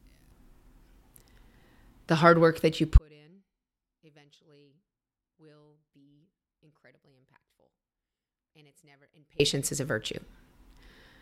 the hard work that you put patience is a virtue.